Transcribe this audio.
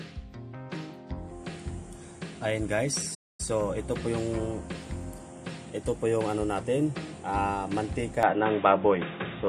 Ayan guys. So ito po yung ito po yung ano natin, uh, mantika ng baboy. So